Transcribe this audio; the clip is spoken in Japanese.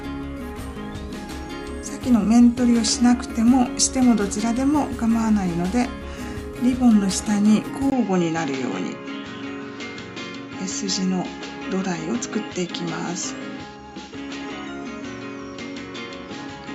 さっきの面取りをしなくてもしてもどちらでも構わないのでリボンの下に交互になるように S 字の土台を作っていきます